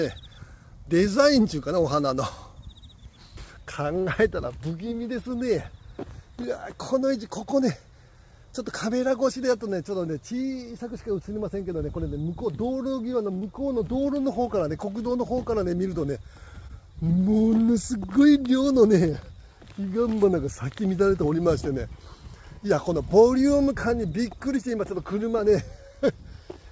ねデザイン中かなお花の考えたら不気味ですねいやこの位置ここねちょっとカメラ越しでやとね、ちょっとね、小さくしか映りませんけどね、これね、向こう、道路際の向こうの道路の方からね、国道の方からね、見るとね、ものすごい量のね、ンバナが咲き乱れておりましてね、いや、このボリューム感にびっくりして、今ちょっと車ね、